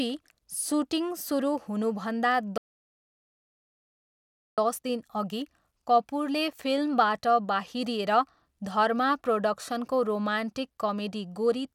shooting सुरु हुनुभन्दा दस दिनअघि कपुरले फिल्मबाट बाहिरिएर धर्मा प्रोडक्सनको रोमान्टिक कमेडी गोरी